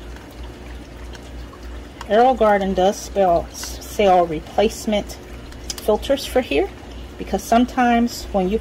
AeroGarden does spell, sell replacement filters for here because sometimes when you